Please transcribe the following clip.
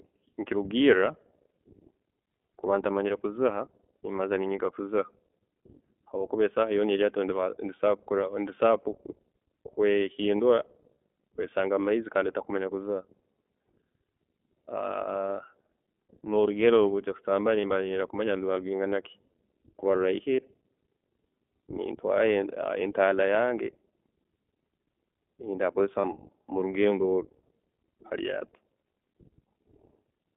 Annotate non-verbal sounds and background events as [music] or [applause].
﻿Nikirugiirra, obunkuba ntamanyire kuziha, nimbaanza ninyekaguza habwokuba esaaha yoona eryaato [hesitation] nirisobola kwehindura rikesanga mumaizi kandi ntakumanya kuziha. [hesitation] norugendo nkujya kutambula nimbaanza kumanya nirwinganaki, kakuba ruba rureihire, nintwaarayo entanda yange eyindaakozesa murugendo oru, haryaato.